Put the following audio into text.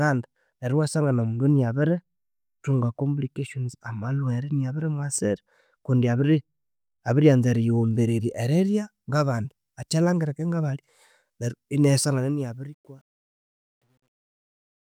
nganda neryo yiwasinga omundu yinabirethunga complications amalhwere yinabiri mwasira kundi abri abiryanza eriyi obererya erirya ngabandi athi alangirike ngabalya neryo yinayisangana yibirikwa ebyathatholere erikwa